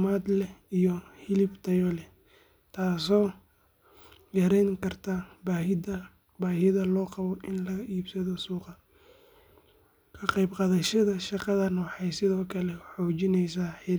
leh iyo hilib tayo leh, taasoo yarayn karta baahida loo qabo in laga iibsado suuqyada. Ka qaybqaadashada shaqadan sidoo kale waxay xoojisaa